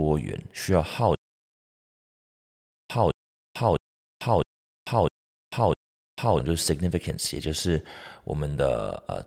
多元，需要好就是 significance，也就是我们的呃